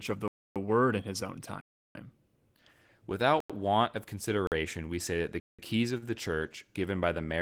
of the word in his own time. Without want of consideration, we say that the keys of the church, given by the